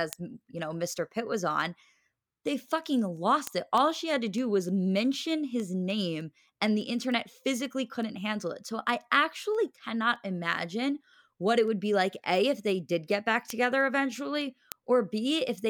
you know, Mr. Pitt was on they fucking lost it. All she had to do was mention his name, and the internet physically couldn't handle it. So I actually cannot imagine what it would be like A, if they did get back together eventually, or B, if they